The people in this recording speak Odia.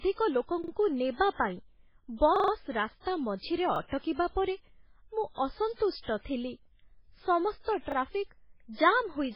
ଅଧିକ ଲୋକଙ୍କୁ ନେବା ପାଇଁ ବସ୍ ରାସ୍ତା ମଝିରେ ଅଟକିବା ପରେ ମୁଁ ଅସନ୍ତୁଷ୍ଟ ଥିଲି। ସମସ୍ତ ଟ୍ରାଫିକ୍ ଜାମ୍